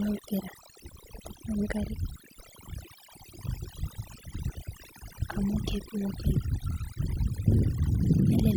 loopra otuwua ngare amuu kelelek